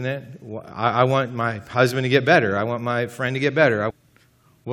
it? I, I, want my husband to get better. I want my friend to get better. I what